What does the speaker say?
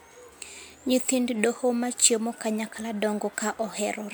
Nyithind doho machiemo kanyakla dongo ka oherore.